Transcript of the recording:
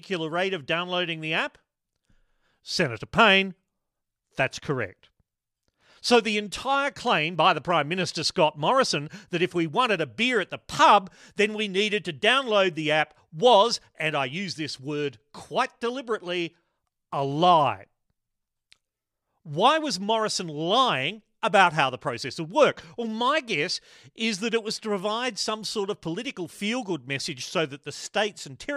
particular rate of downloading the app? Senator Payne, that's correct. So the entire claim by the Prime Minister Scott Morrison that if we wanted a beer at the pub, then we needed to download the app was, and I use this word quite deliberately, a lie. Why was Morrison lying about how the process would work. Well, my guess is that it was to provide some sort of political feel good message so that the states and